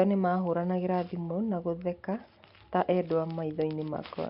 nĩmahũranagĩra thimũ na gũthaka ta endwa maithoinĩ makwa